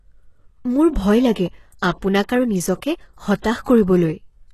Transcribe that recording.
মোৰ ভয় লাগে আপোনাক আৰু নিজকে হতাশ কৰিবলৈ।